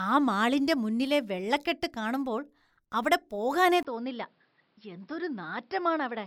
ആ മാളിന്റെ മുന്നിലെ വെള്ളക്കെട്ട് കാണുമ്പോള്‍ അവിടെ പോകാനേ തോന്നില്ല, എന്തൊരു നാറ്റമാണ് അവിടെ.